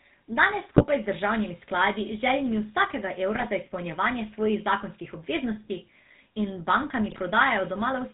Danes skupaj z državnimi skladi, željnimi vsakega evra za izpolnjevanje svojih zakonskih obveznosti, in bankami prodajajo domala